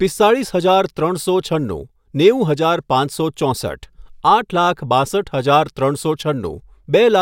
પિસ્તાળીસ હજાર ત્રણસો છન્નું, નેવું હજાર પાંચસો ચોંસઠ, આઠ લાખ બાંસઠ હજાર ત્રણસો છન્નું, બે